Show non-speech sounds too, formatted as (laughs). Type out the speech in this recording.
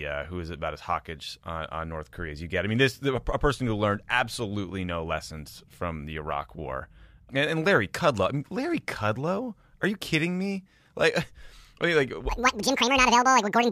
idea, who is about as hawkish on, on North Korea as you get. I mean, this a person who learned absolutely no lessons from the Iraq War, and, and Larry Kudlow. I mean, Larry Kudlow? Are you kidding me? Like. (laughs) Like what? Jim Cramer not available? Like with Gordon